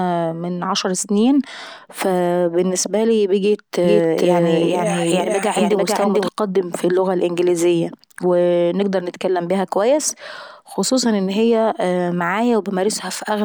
من عشر سنين فالبنسبة لي بقيت يعني بقا عندي مستوى متقدم في اللغة الانجليزية. ونقدر نتكلم بيها اكويس خصوصا ان هي معايا وبامارسها في